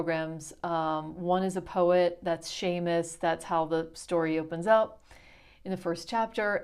programs. Um, one is a poet, that's Seamus, that's how the story opens up in the first chapter.